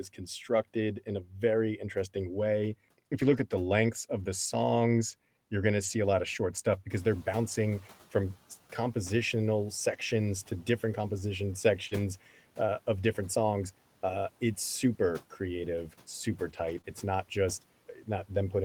is constructed in a very interesting way. If you look at the lengths of the songs, you're going to see a lot of short stuff because they're bouncing from compositional sections to different composition sections uh, of different songs. Uh, it's super creative, super tight. It's not just not them putting